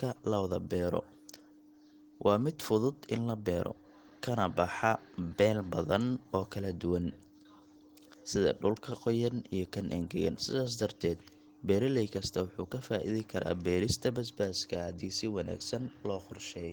la wada beero. Waa mid fudud in la beero, kana baxa meelo badan oo kala duwan, sida dhulka qoyan iyo kan engegan. Sidaas darteed, beeraley kasta wuxuu ka faa'iidi karaa beerista basbaaska haddii si wanaagsan loo qorsheeyo.